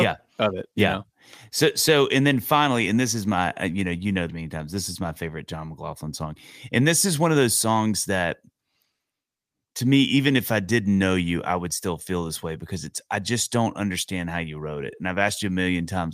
yeah. of it. Yeah. You know? So so and then finally, and this is my uh, you know you know you many times. This is my favorite Jon McLaughlin song, and this is one of those songs that to me, even if I didn't know you, I would still feel this way because it's I just don't understand how you wrote it. And I've asked you a million times,